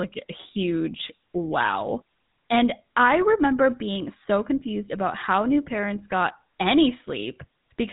like a huge wow and i remember being so confused about how new parents got any sleep